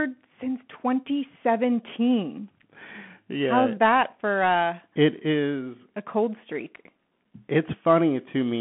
since 2017. Yeah. How's that for uh, It is a cold streak. It's funny to me